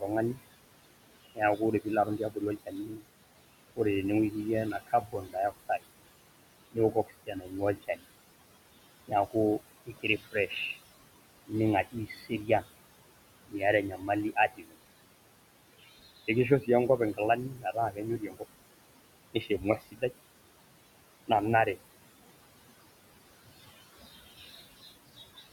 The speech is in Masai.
oltungani, neaku ore pilotu abori olchani ore nikiiye anaa carbon dioxide niok oxygen naing'ua ilcheni nikirefresh nining' ajo iserian mieat enyamali ata eirewua, keicho sii oshi enkop enkilani metaa kenyori enkop neisho emwaa sidai nanare.